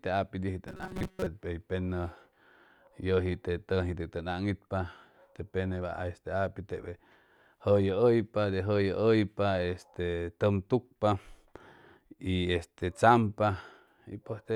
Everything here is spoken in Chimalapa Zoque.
te apit yʉji tʉn aŋitpa hʉy penʉ yʉji te tʉgaŋji tʉn aŋitpa te penep apit tep jʉyʉ hʉypa jʉyʉ hʉypa este tʉm tucpa y este tzampa y te